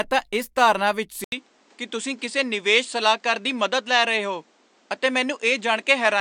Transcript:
ਤਾਂ ਇਸ ਧਾਰਨਾ ਵਿੱਚ ਸੀ ਕਿ ਤੁਸੀਂ ਕਿਸੇ ਨਿਵੇਸ਼ ਸਲਾਹਕਾਰ ਦੀ ਮਦਦ ਲੈ ਰਹੇ ਹੋ ਅਤੇ ਮੈਨੂੰ ਇਹ ਜਾਣ ਕੇ ਹੈਰਾਨੀ